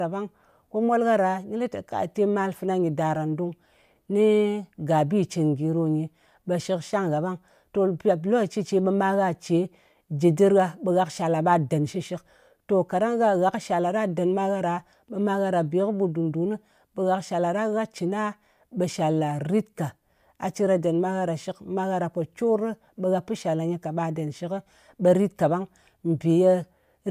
ɗa ɓang. Ko mol gha ɗa, nɨ lɨ te, te mal nyɨ daràn dung. Ni ga bi cɨn ngyi ɗo nyi, ɓe shɨk shang ngha ɓang. To ge lokaci ce ɓe ma gha ce jɨ dɨr gha, ɓe gha kɨ shala, ɓe den shɨshɨk. To gha kɨ shala, ɗa den ma gha ɗa, ɓe ma gha ɗa be kɨ ɓut ɗùn-dunɨ, ɓe gha kɨ shala, ɗa cɨn a, ɓe shala rit ka. A cir gha dèn magha ɗa shɨk. Ma gha ɗa po cori, ɓa pi shal ɗa nyɨ ka ɓe den shɨk, ɓe rit kaɓang. Mpì ye